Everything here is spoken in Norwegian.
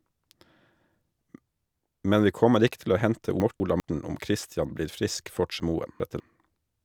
Men vi kommer ikke til å hente Ola Morten om Kristian blir frisk, fortsetter Moen.